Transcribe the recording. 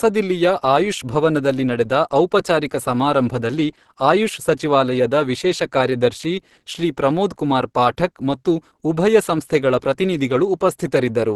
ಹೊಸದಿಲ್ಲಿಯ ಆಯುಷ್ ಭವನದಲ್ಲಿ ನಡೆದ ಔಪಚಾರಿಕ ಸಮಾರಂಭದಲ್ಲಿ ಆಯುಷ್ ಸಚಿವಾಲಯದ ವಿಶೇಷ ಕಾರ್ಯದರ್ಶಿ ಶ್ರೀ ಪ್ರಮೋದ್ ಕುಮಾರ್ ಪಾಠಕ್, ಮತ್ತು ಉಭಯ ಸಂಸ್ಥೆಗಳ ಪ್ರತಿನಿಧಿಗಳು ಉಪಸ್ಥಿತರಿದ್ದರು.